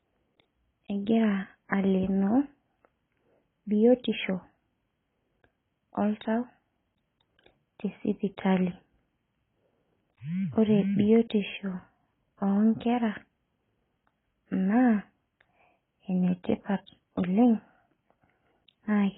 egira aleno biotisho oltau tesipitali. Ore biotisho oo nkera naa enetipat oleng' naa